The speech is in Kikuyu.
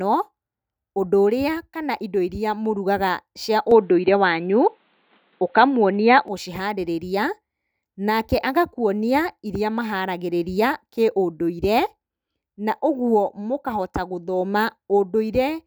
ũndũ ũrĩa kana irio iria mũrugaga cia ũndũire wanyu, ũkamuonia ũrĩa mũharagĩrĩria, nake agakuonia ũrĩa maharagĩrĩria kĩũndũire, na ũguo mũkahota gũthoma ũndũire